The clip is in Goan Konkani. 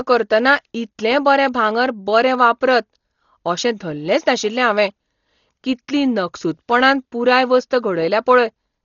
करतना इतलें बरें भांगर बरें वापरत अशें धल्लेंच नाशिल्लें हावें. कितली नकसूदपणान पुराय वस्त घडयल्या पळय,